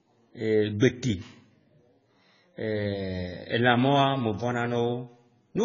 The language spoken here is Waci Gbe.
gbete, elã mawoa me vɔ̃na nɔwo.